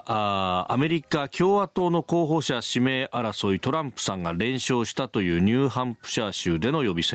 あアメリカ共和党の候補者指名争いトランプさんが連勝したというニューハンプシャー州での予備選